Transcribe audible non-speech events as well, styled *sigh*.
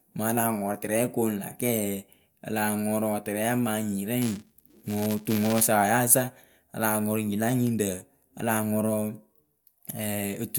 malaŋʊrʊ tɨrɛ okoonu lä k. a láa ŋʊrʊ tɨrɛ amaŋ nyirɛŋ ŋwɨ tuŋʊrʊsa wǝ yaa zaŋ a láa ŋʊrʊ nyii la nyɩŋɖǝ. a láa ŋʊrʊ *hesitation*